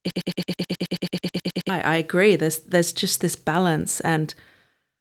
high. I agree. There's there's just this balance, and